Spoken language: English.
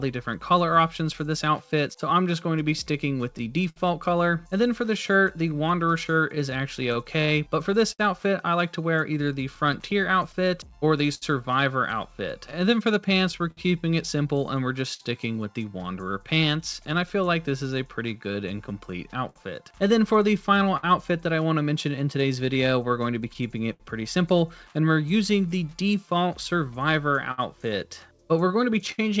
the different color options for this outfit, so I'm just going to be sticking with the default color. And then for the shirt, the Wanderer shirt is actually okay, but for this outfit, I like to wear either the Frontier outfit or the Survivor outfit. And then for the pants, we're keeping it simple and we're just sticking with the Wanderer pants, and I feel like this is a pretty good and complete outfit. And then for the final outfit that I want to mention in today's video, we're going to be keeping it pretty simple, and we're using the default Survivor outfit but we're going to be changing